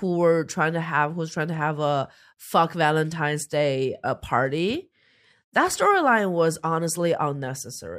who were trying to have who's trying to have a fuck valentine's day a uh, party that storyline was honestly unnecessary